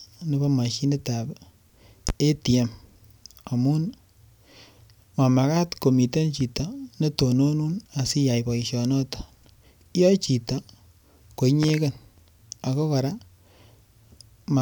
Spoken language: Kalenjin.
nebo mashinitab ATM amun mamakat komiten chito netonunun asiyai boishonoto iyoe chito ko inyeken ako kora